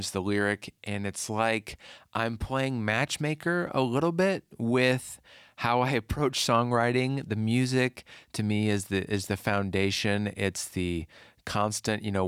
the lyric, and it's like I'm playing matchmaker a little bit with how I approach songwriting. The music to me is the is the foundation. It's the constant, you know,